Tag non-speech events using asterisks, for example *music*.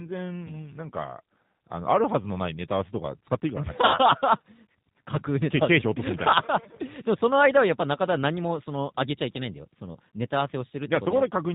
然なんか、あのあるはずのないネタ合わせとか使っていいからね *laughs* 架空ネタ経費落とすみたいな *laughs* でもその間はやっぱ中田は何もそのあげちゃいけないんだよそのネタ合わせをしてるっじゃてあそこで確